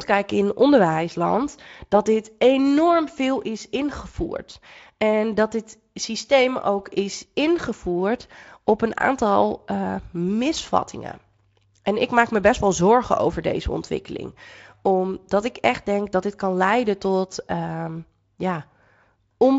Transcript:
rondkijk in onderwijsland, dat dit enorm veel is ingevoerd. En dat dit systeem ook is ingevoerd op een aantal eh, misvattingen. En ik maak me best wel zorgen over deze ontwikkeling. Omdat ik echt denk dat dit kan leiden tot ehm, ja,